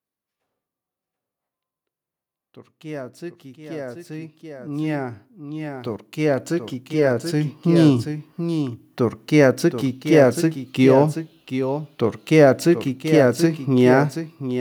tórå çiáã tsùâ çíã çiáã tsùâ ñánã, tórå çiáã tsùâ çíã çiáã tsùâ jñínã, tórå çiáã tsùâ çíã çiáã tsùâ çióâ, tórå çiáã tsùâ çíã çiáã tsùâjñánâ,